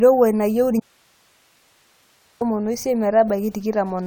enkirowuaj nayieu tomon oisiet metabaiki tikitam o